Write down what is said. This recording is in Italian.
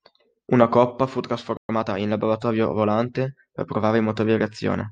Una coppa fu trasformata in laboratorio volante per provare i motori a reazione.